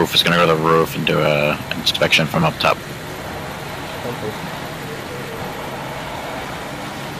is gonna go to the roof and do a inspection from up top. Uh,